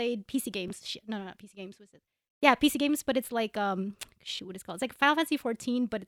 played PC games. She, no, no, not PC games. Was it? Yeah, PC games, but it's like, um, shoot, what is it's called. It's like Final Fantasy 14, but